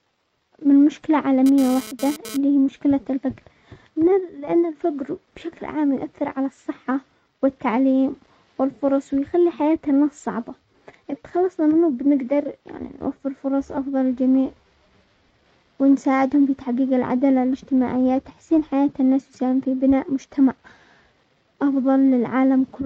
من مشكلة عالمية واحدة اللي هي مشكلة الففر، لان الفقر بشكل عام يؤثر على الصحة والتعليم والفرص ويخلي حياة الناس صعبة، بالتخلص منه بنقدر يعني نوفر فرص افضل للجميع ونساعدهم في تحقيق العدالة الاجتماعية، تحسين حياة الناس تساهم في بناء مجتمع افضل للعالم